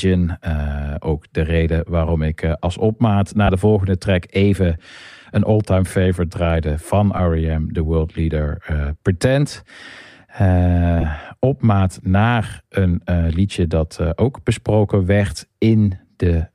ook de reden waarom ik als opmaat naar de volgende track even een all-time favorite draaide van R.E.M., The World Leader, Pretend. opmaat naar een liedje dat ook besproken werd in de